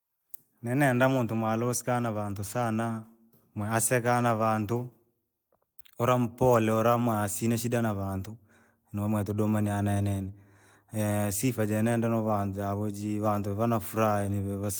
ninenda muntu mwe alusika na vantu sana, mwe aseka na vantu, ula mpole, ula mwa asina shida na vantu, numwe tudume nea- nenene, sifa je nenda nuvantu javo jiva vantu vana furaha yaani vee- vee-